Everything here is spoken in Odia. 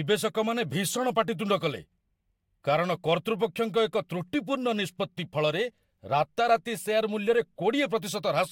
ନିବେଶକମାନେ ଭୀଷଣ ପାଟିତୁଣ୍ଡ କଲେ, କାରଣ କର୍ତ୍ତୃପକ୍ଷଙ୍କ ଏକ ତୃଟିପୂର୍ଣ୍ଣ ନିଷ୍ପତ୍ତି ଫଳରେ ରାତାରାତି ସେୟାର ମୂଲ୍ୟରେ ୨୦% ହ୍ରାସ